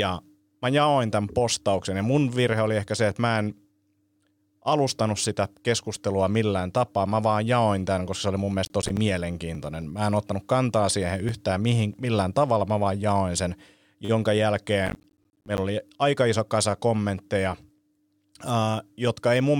Ja mä jaoin tämän postauksen ja mun virhe oli ehkä se, että mä en alustanut sitä keskustelua millään tapaa. Mä vaan jaoin tämän, koska se oli mun mielestä tosi mielenkiintoinen. Mä en ottanut kantaa siihen yhtään mihin, millään tavalla, mä vaan jaoin sen, jonka jälkeen meillä oli aika iso kasa kommentteja – Äh, jotka ei mun